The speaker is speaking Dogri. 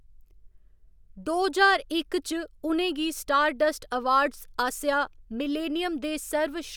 दो ज्हार इक च, उ'नें गी स्टारडस्ट अवार्ड्स आस्सेआं मिलेनियम दे सर्वश्रेश्ठ